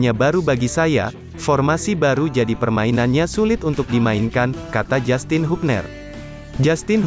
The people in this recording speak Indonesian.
baru bagi saya, formasi baru jadi permainannya sulit untuk dimainkan, kata Justin Hubner. Justin